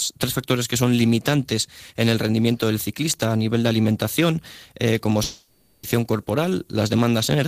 tres factores que son limitantes en el rendimiento del ciclista a nivel de alimentación, eh, como composición corporal, las demandas